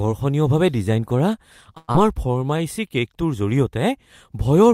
আকৰ্ষণীয়ভাৱে design কৰা আমাৰ ফৰ্মাইচী কে'কটোৰ জৰিয়তে ভয়ৰ